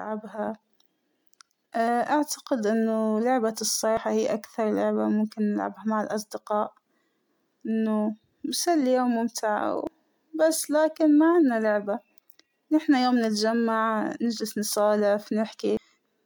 نلعبها ، أعتقد إن لعبة الصراحة هى أكثر لعبة ممكن نلعبها مع الأصدقاء إنه مسلى يوم ممتع أو بس لكن ما عنا لعبة ، نحنا يوم نتجمع نجلس نسولف نحكى